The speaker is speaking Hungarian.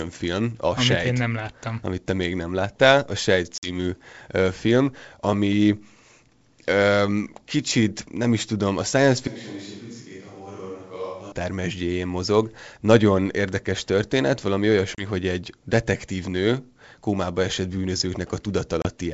film, a amit Sejt. én nem láttam. Amit te még nem láttál, a Sejt című film, ami kicsit, nem is tudom, a science fiction és egy picikét a horrornak a határmesdjéjén mozog. Nagyon érdekes történet, valami olyasmi, hogy egy detektív nő kómába esett bűnözőknek a tudatalattiába